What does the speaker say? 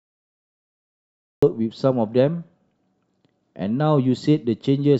work with some of them and now you've said the changes